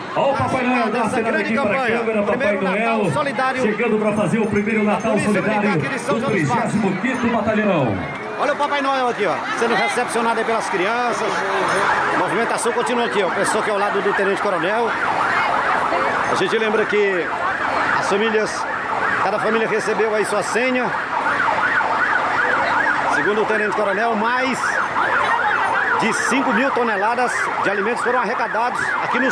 Olha o Papai Noel dá grande aqui para a câmera, Papai Natal Noel. Solidário. Chegando para fazer o primeiro Natal Solidário do 35º Batalhão. Olha o Papai Noel aqui, ó, sendo recepcionado aí pelas crianças. A movimentação continua aqui, ó. pessoa que é ao lado do Tenente Coronel. A gente lembra que as famílias, cada família recebeu aí sua senha. Segundo o Tenente Coronel, mais de 5 mil toneladas de alimentos foram arrecadados aqui nos